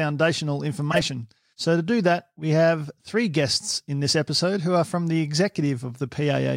foundational information. So, to do that, we have three guests in this episode who are from the executive of the PAA